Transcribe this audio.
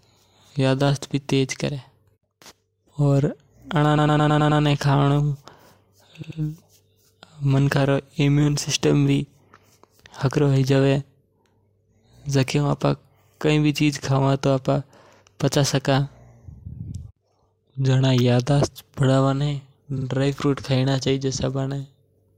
हुंवे।